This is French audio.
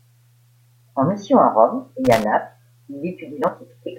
En mission à Rome et à Naples, il y étudie l'Antiquité